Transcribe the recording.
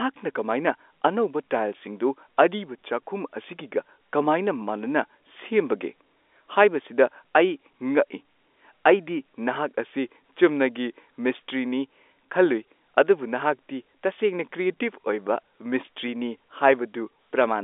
ꯅꯍꯥꯛꯅ ꯀꯃꯥꯢꯅ ꯑꯅꯧꯕ ꯇꯥꯏꯜꯁꯤꯡꯗꯨ ꯑꯔꯤꯕ ꯆꯥꯛꯈꯨꯝ ꯑꯁꯤꯒꯤꯒ ꯀꯔꯝꯅ ꯃꯥꯟꯅꯅ ꯁꯦꯝꯕꯒꯦ ꯍꯥꯏꯕꯁꯤꯗ ꯑꯩ ꯉꯛꯏ꯫ ꯑꯩꯗꯤ ꯅꯍꯥꯛ ꯑꯁꯤ ꯆꯨꯝꯅꯒꯤ ꯃꯤꯁꯇ꯭ꯔꯤꯅꯤ ꯈꯜꯂꯨꯏ ꯑꯗꯨꯕꯨ ꯅꯍꯥꯛꯇꯤ ꯇꯁꯦꯡꯅ ꯀ꯭ꯔꯤꯌꯦꯇꯤꯚ ꯑꯣꯏꯕ ꯃꯤꯁꯇ꯭ꯔꯤꯅꯤ ꯍꯥꯏꯕꯗꯨ ꯄ꯭ꯔꯃꯥꯟ